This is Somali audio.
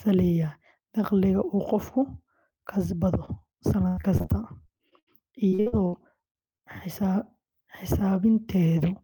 saleyaa dakhliga uu qofku kasbado sannad kasta, iyadoo xisaabinteedu